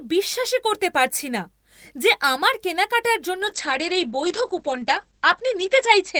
বিশ্বাসই করতে পারছি না যে আমার কেনাকাটার জন্য ছাড়ের এই বৈধ কুপনটা আপনি নিতে চাইছেন